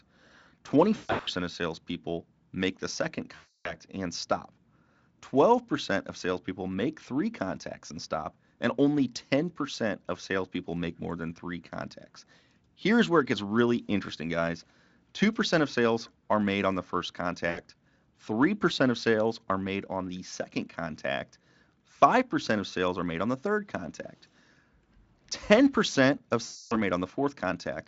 25% of salespeople make the second contact and stop. 12% of salespeople make three contacts and stop, and only 10% of salespeople make more than three contacts. Here's where it gets really interesting, guys 2% of sales are made on the first contact, 3% of sales are made on the second contact, 5% of sales are made on the third contact, 10% of made on the fourth contact,